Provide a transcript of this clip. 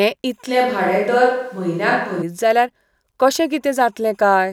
हें इतलें भाडें दर म्हयन्याक भरीत जाल्यार कशें कितें जातलें काय!